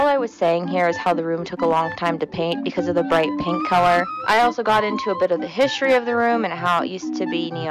I was saying here is how the room took a long time to paint because of the bright pink color. I also got into a bit of the history of the room and how it used to be neon